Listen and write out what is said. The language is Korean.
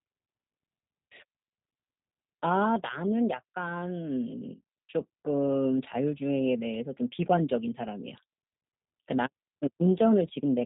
아, 나는 약간 조금 자율주행에 대해서 좀 비관적인 사람이야. 그러니까 나 운전을 지금 내가